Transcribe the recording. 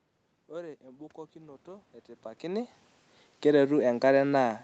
Ore ebukokinoto naitipakini keretu enkare na